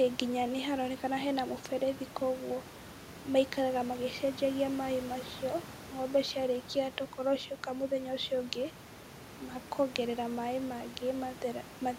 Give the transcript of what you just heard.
nginya nĩharonekana hena mũberethi kuoguo maikaraga magĩcenjagia maĩ macio ng'ombe ciarĩkia to ũkorwo cioka mũthenya ũcio ũngĩ makongerera maĩ mangĩ